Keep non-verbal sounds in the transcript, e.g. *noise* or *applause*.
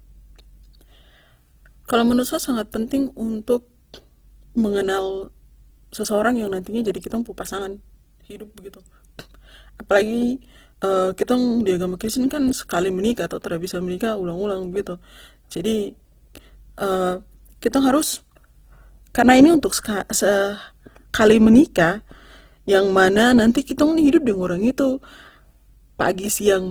Kalo menurut sa sangat penting untuk mengenal seseorang yang nanntinya jadi kitong pu pasangan hidup begitu apalagi *hesitation* kitong di agama kristen skali menikah toh atau tra bisa menikah ulang ulang begitu jadi *hesitation* kitong harus karna ini untuk sekali sekali menikah yang mana nanti kitong nih hidup deng orang itu pagi siang